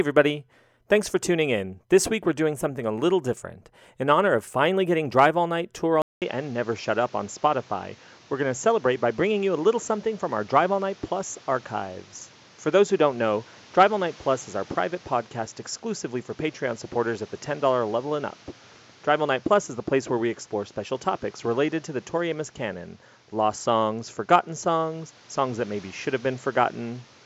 everybody. Thanks for tuning in. This week we're doing something a little different. In honor of finally getting Drive All Night, Tour All Night, and Never Shut Up on Spotify, we're going to celebrate by bringing you a little something from our Drive All Night Plus archives. For those who don't know, Drive All Night Plus is our private podcast exclusively for Patreon supporters at the $10 level and up. Drive All Night Plus is the place where we explore special topics related to the Tori Amos canon lost songs, forgotten songs, songs that maybe should have been forgotten.